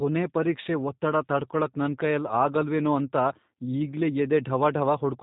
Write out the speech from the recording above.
ಕೊನೇ ಪರೀಕ್ಷೆ ಒತ್ತಡ ತಡ್ಕೊಳಕ್ ನನ್ಕೈಲ್ ಆಗಲ್ವೇನೋ ಅಂತ ಈಗ್ಲೇ ಎದೆ ಢವಢವ